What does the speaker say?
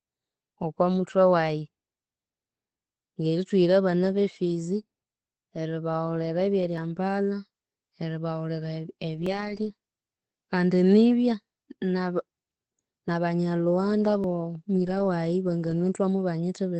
okwa muthwe wayi, ng'erithuhira abana b'e fees, eribawulira eby'eryambalha, eribawulira ebi eby'erirya, kandi nibya n'aba n'aba nyalhughanda ab'oo mwira wayi banganathwamu ibanyithibithaku,